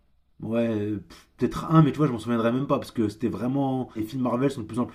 Ouais, euh, pff, peut-être un, mais tu vois, je m'en souviendrai même pas parce que c'était vraiment. films Marvel sont de plus en plus